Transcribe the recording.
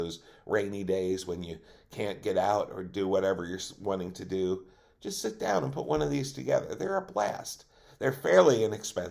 those rainy days when you can't get out or do whatever you're wanting to do. Just sit down and put one of these together. They're a blast. They're fairly inexpensive